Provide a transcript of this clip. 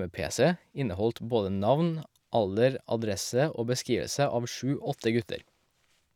hjemme-pc inneholdt både navn, alder, adresse og beskrivelse av sju-åtte gutter.